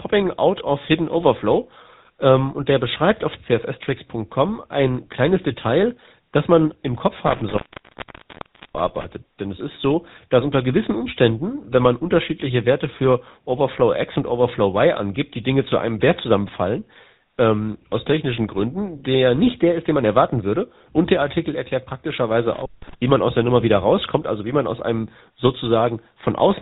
Popping Out of Hidden Overflow ähm, und der beschreibt auf csstricks.com ein kleines Detail, das man im Kopf arbeitet. Denn es ist so, dass unter gewissen Umständen, wenn man unterschiedliche Werte für Overflow X und Overflow Y angibt, die Dinge zu einem Wert zusammenfallen, ähm, aus technischen Gründen, der nicht der ist, den man erwarten würde. Und der Artikel erklärt praktischerweise wie man aus der Nummer wieder rauskommt, also wie man aus einem sozusagen von außen